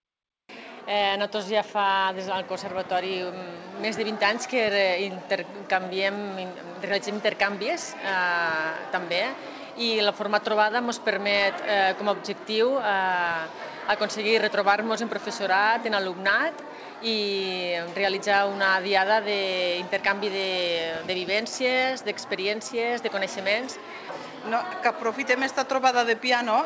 Eh, nosaltres ja fa, des del Conservatori, mm, més de 20 anys que intercanviem, realitzem intercanvis eh, també, i la forma trobada ens permet eh, com a objectiu eh, aconseguir retrobar-nos en professorat, en alumnat i realitzar una diada d'intercanvi de, de vivències, d'experiències, de coneixements no, que aprofitem aquesta trobada de piano,